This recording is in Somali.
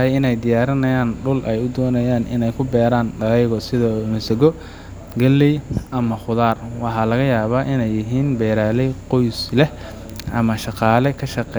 tahay in ay diyaarinayaan dhul ay doonayaan in ay ku beeraan dalagyo sida masago, galley ama khudaar. Waxaa laga yaabaa in ay yihiin beeraley qoys leh ama shaqaale ka shaqeeya